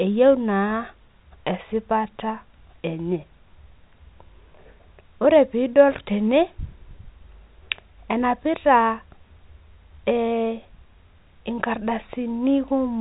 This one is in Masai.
eyieu naa esipata , ore pidol tene enapita nkardasini